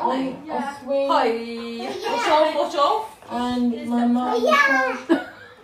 oh, one? i yeah. Oh, Hi. Yeah. Watch off, watch off. And my mum. Oh, yeah.